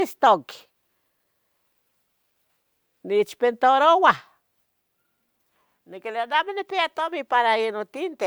nichpintarouah. Niquilia neh amo nipia tomin para inon tinteh,